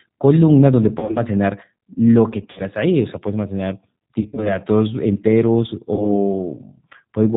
columnas donde puedas almacenar lo que quieras ahí, o sea, puedes almacenar tipo de datos enteros o puedes